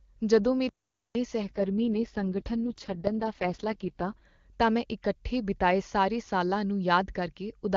ਜਦੋਂ ਮੇਰੇ ਸਹਿਕਰਮੀ ਨੇ ਸੰਗਠਨ ਨੂੰ ਛੱਡਣ ਦਾ ਫੈਸਲਾ ਕੀਤਾ, ਤਾਂ ਮੈਂ ਇਕੱਠੇ ਬਿਤਾਏ ਸਾਰੇ ਸਾਲਾਂ ਨੂੰ ਯਾਦ ਕਰਕੇ